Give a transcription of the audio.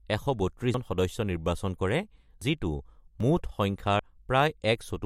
১৩২ জন সদস্য নিৰ্বাচন কৰে, যিটো মুঠ সংখ্যাৰ প্ৰায় এক